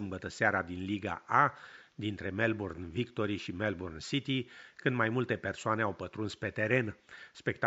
sâmbătă seara din Liga A dintre Melbourne Victory și Melbourne City, când mai multe persoane au pătruns pe teren. Spectatorii